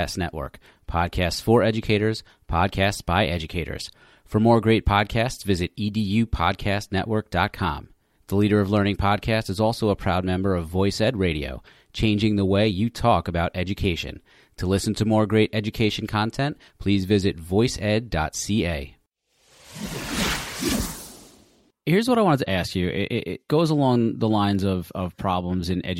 Network, podcasts for educators, podcasts by educators. For more great podcasts, visit edupodcastnetwork.com. The Leader of Learning podcast is also a proud member of Voice Ed Radio, changing the way you talk about education. To listen to more great education content, please visit voiceed.ca here's what I wanted to ask you. It, it, goes along the lines of of problems in